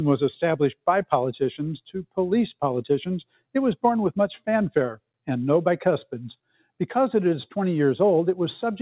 was established by politicians to police politicians, it was born with much fanfare and no bicuspids. Because it is 20 years old, it was subject